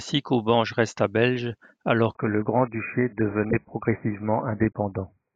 ainsi qu'Aubange resta belge alors que le Grand-duché devenait progressivement indépendant.